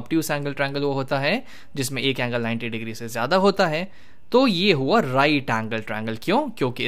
obtuse angle triangle वो होता है जिसमें एक एंगल 90 डिग्री से ज़्यादा होता है तो ये हुआ राइट एंगल ट्रैंगल क्यों क्योंकि